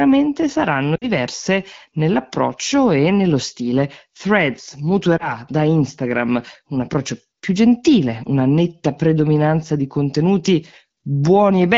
sicuramente saranno diverse nell'approccio e nello stile. Threads mutuerà da Instagram un approccio più gentile, una netta predominanza di contenuti buoni e